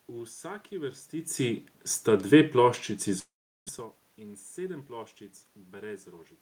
V vsaki vrstici sta dve ploščici rožico in sedem ploščic brez rožice.